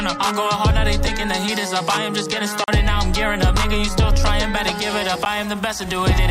up. I'm going hard, now they thinking the heat is up. I am just getting started, now I'm gearing up. Nigga, you still trying, better give it up. I am the best to do it, it